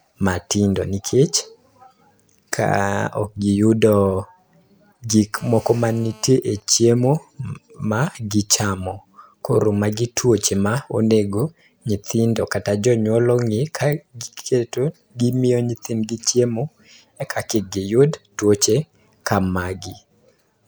matindo nikech ka ok giyudo gikmoko manitie e chiemo magichamo. Koro magi tuoche ma onego nyithindo kata jonyuol ong'e, kagiketo, gimiyo nyithindgi chiemo eka kik giyud tuoche kamagi.